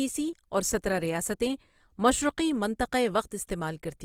سی اور سترہ ریاستیں مشرقی منطقۂ وقت استعمال کرتی